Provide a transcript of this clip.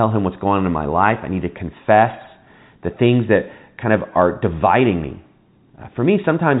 Him what's going on in my life. I need to confess the things that kind of are dividing me. Uh, for me, sometimes